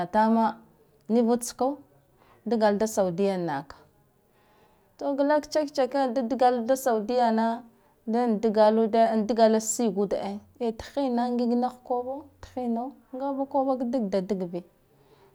ksnatama nivud tska dglada saudiya naka, to gla kchekcheck dadgk ud da sandiya na ndgala uda ndgla siga ude ai an thinna ngih naha koba thinno ngaba koba badagdagbi,